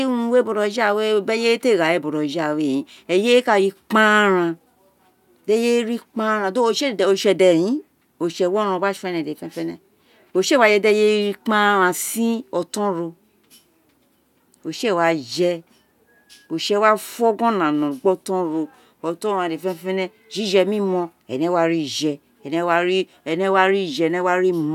urun bọjọghawé, bi ẹyé té gha bojo ghawé, eyé wé ka in kparan, di eyé wé ri kparan oritse de in, oritse wi oron gba son ene dede fẹnẹfẹnẹ, oritsẹ éé wa jedi eyé wé ni kparan sin oton ro oritse éé wa je oritse wa fu ogo na no gbe otouro, oton ro ghan dede fenefene jije, mimo, ẹnẹ wa ri je ene wa ri mo,